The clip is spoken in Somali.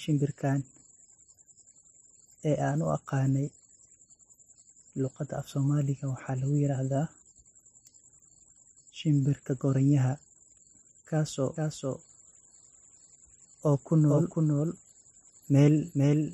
shimbirkaan ee ann u aqaaney luqadda afsoomliga waxa lagu yirahdaa shimbirka goriyaha. Kas oo ku nool meel